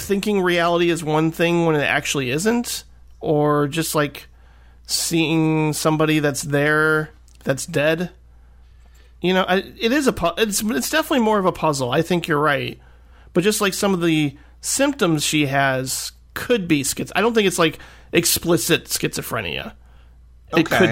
thinking reality is one thing when it actually isn't or just like seeing somebody that's there that's dead. You know, I, it is a pu- it's it's definitely more of a puzzle. I think you're right, but just like some of the symptoms she has could be schiz. I don't think it's like explicit schizophrenia. It could